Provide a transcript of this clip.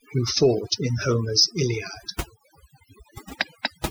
who fought in Homer's "Iliad".